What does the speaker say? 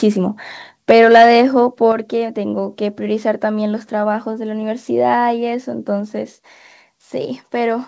muchísimo, pero la dejo porque tengo que priorizar también los trabajos de la universidad y eso, entonces sí, pero